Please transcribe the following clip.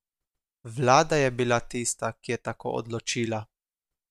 Vlada je bila tista, ki je tako odločila.